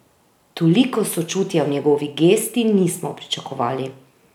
Toliko sočutja v njegovi gesti nismo pričakovali!